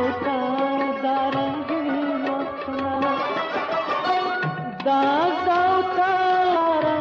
تازه رنگین وطنا تازه تازه